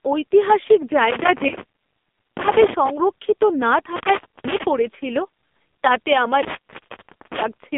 ঐতিহাসিক জায়গা সংরক্ষিত না থাকায় পড়েছিল তাতে আমার লাগছিল।